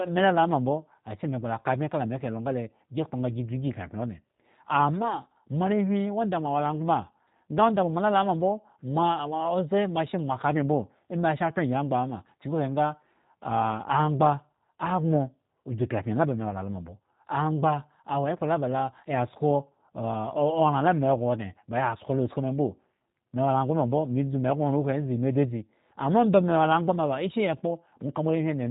wome lu lawoma mbo asheme ba la kabmye. kala me ekahe lo nga le gi kpo nga gi dzu gi pyanpyan odŋe ama moarehwin wanda mo awo la amgba ma nga onda ba mo la lo awo ma mbo moa moa oze moashe mo akabme mbo ami shen akpro angyi amgba awo ma chuku kahe nga ah amgba agboŋ udzu pyapyan la ba mewo la loma mbo amgba awo ekpla la ba lo ya sko oran la ba megŋo odŋe baŋ ya sko lo asku me mbo me wo la amgba ma mbo me dzu me nze inu dzadzi ama omba me wo la amgba ma ba ishi ya ekpo ŋwo ka moare dzendze